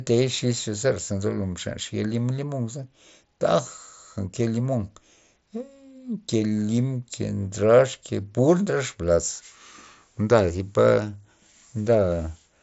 ndetey xis za zarza mxenxa ya lima limon taja nke limon ee nke lim nke drax pur ndrax blas nda ziba nda